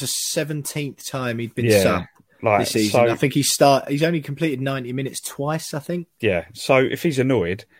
the seventeenth time he'd been yeah, like, this season. So, I think he start. He's only completed ninety minutes twice. I think. Yeah. So if he's annoyed,